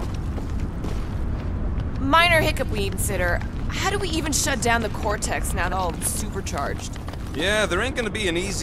Minor hiccup we need consider. How do we even shut down the Cortex now that all supercharged? Yeah, there ain't gonna be an easy